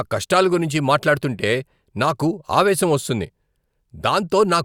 కష్టాల గురించి మాట్లాడుతుంటే నాకు ఆవేశం వస్తుంది. దాంతో నా